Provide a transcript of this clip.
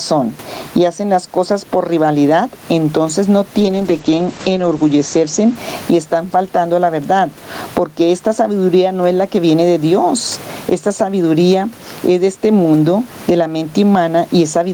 corazón y hacen las cosas por rivalidad, entonces no tienen de quién enorgullecerse y están faltando a la verdad, porque esta sabiduría no es la que viene de Dios. Esta sabiduría es de este mundo, de la mente humana, y es